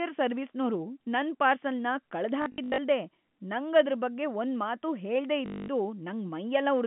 ಸರ್ವೀಸ್ನೋರು ನನ್ ಪಾರ್ಸೆಲ್‌ನ ಕಳ್ದ್‌ಹಾಕಿದ್ದಲ್ದೇ ನಂಗ್ ಅದ್ರ್‌ ಬಗ್ಗೆ ಒಂದ್ಮಾತೂ ಹೇಳ್ದೇ ಇದ್ದಿದ್ದು ನಂಗ್ ಮೈಯೆಲ್ಲ